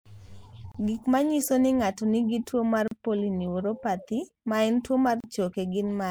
Gik manyiso ni ng'ato nigi tuwo mar polyneuropathy ma en tuwo mar choke, gin